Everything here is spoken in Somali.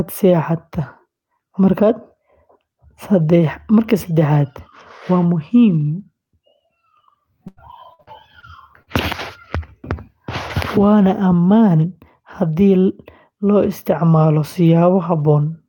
saddexaad, waa ammaan haddii la isticmaalo siyaabo habboon